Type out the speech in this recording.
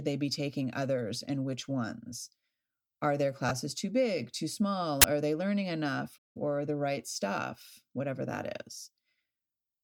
they be taking others and which ones? Are their classes too big, too small? Are they learning enough or the right stuff? Whatever that is.